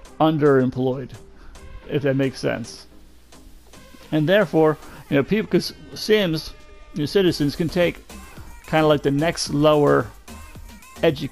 underemployed, if that makes sense. And therefore, you know, people because Sims, you know, citizens can take kind of like the next lower educated